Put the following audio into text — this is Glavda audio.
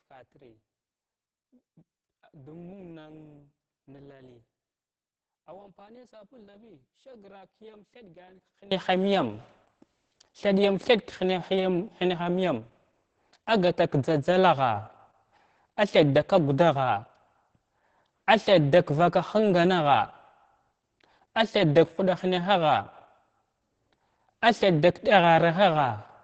vakatiri dum məng nan na lahi awa ampaniya sapol thaba sigra kəyam thaɗgam kinahməyam thadyam thadg ka jinahməyam thadyam thadg ka hinahyana ka hinahaməyam agata ka jzajza lagha a thaɗdaka gudaha, athaɗda kvaka hinganegha, athaɗda ka huɗa hina hagha, athaɗda ka ɗaghavahaha,